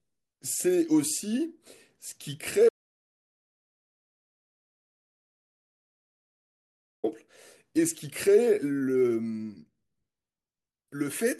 c'est aussi ce qui crée exemple, et ce qui crée le, le fait